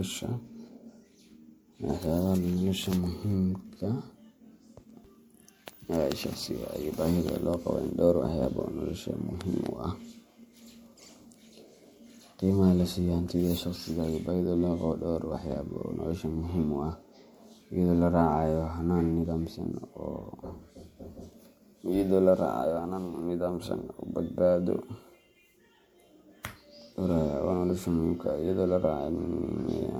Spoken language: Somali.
nolosha muhiimka u ah, iyadoo la raacayo hannaan nidaamsan.